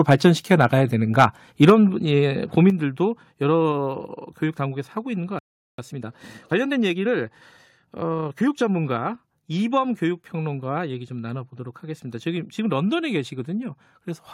발전시켜 나가야 되는가 이런 예, 고민들도 여러 교육 당국에서 하고 있는 것 같습니다. 관련된 얘기를 어, 교육 전문가 이범 교육평론가 얘기 좀 나눠보도록 하겠습니다. 지금 지금 런던에 계시거든요. 그래서